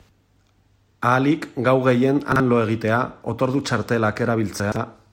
Ahalik gau gehien han lo egitea, otordu-txartelak erabiltzea...